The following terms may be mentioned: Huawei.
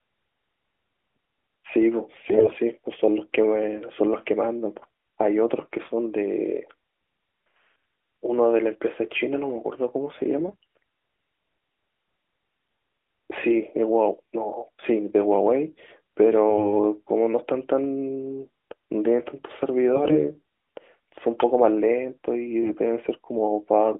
sí, po, sí o sí, pues son los que me, son los que mandan. po. Hay otros que son de uno de la empresa china, no me acuerdo cómo se llama, Sí, de Huawei, no, sí, de Huawei, pero como no están tan, no tienen tantos servidores, son un poco más lentos y deben ser como para